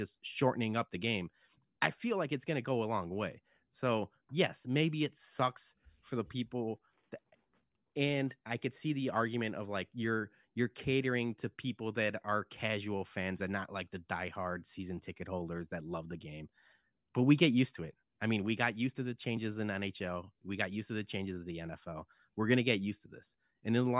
just shortening up the game, I feel like it's going to go a long way. So, yes, maybe it sucks for the people and i could see the argument of like you're you're catering to people that are casual fans and not like the diehard season ticket holders that love the game but we get used to it i mean we got used to the changes in nhl we got used to the changes of the nfl we're going to get used to this and in the